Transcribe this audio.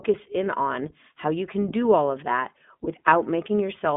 in on how you can do all of that without making yourself